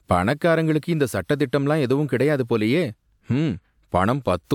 பணக்காரங்களுக்கு இந்த சட்டதிட்டம்லாம் எதுவும் கிடையாது போலயே. ஹம்ம் பணம் பத்தும்